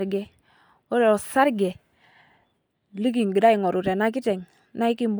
,ore orsarge likingira aingoru tena kiteng naa ekimbung